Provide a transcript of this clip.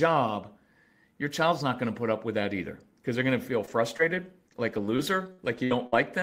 job, your child's not going to put up with that either because they're going to feel frustrated, like a loser, like you don't like